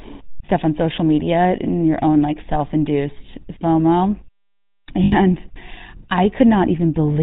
stuff on social media and your own like self-induced FOMO. And I could not even believe